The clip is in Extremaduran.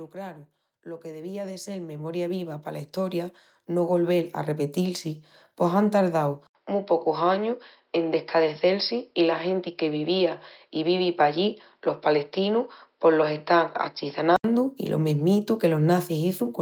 craru, lo que devía de sel memoria viva pala Estoria no golvel a repetil-si, pos án tardau mu pocus añus en descadecel-si, i la genti que vivía i vivi pallí, los palestinus, pos los están achacinandu lo mesmitu que los nazis hizun con